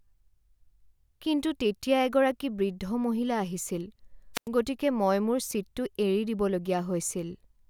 কিন্তু তেতিয়া এগৰাকী বৃদ্ধ মহিলা আহিছিল, গতিকে মই মোৰ ছীটটো এৰি দিবলগীয়া হৈছিল।